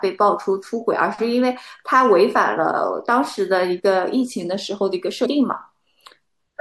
被爆出出轨，而是因为他违反了当时的一个疫情的时候的一个社定嘛。